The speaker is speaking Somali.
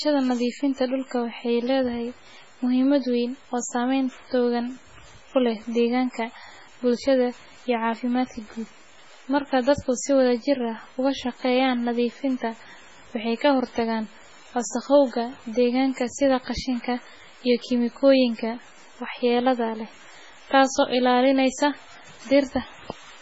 nadiifinta dhulka waxay leedahay muhiimad weyn oo saameyn togan ku leh deegaanka, bulshada, iyo caafimaadka guud. Marka dadku si wadajir ah uga shaqeeyaan nadiifinta, waxay ka hortagaan wasakhowga deegaanka sida qashinka iyo kiimikooyinka waxyeellada leh, taasoo ilaalinaysa dhirta, xayawaanka,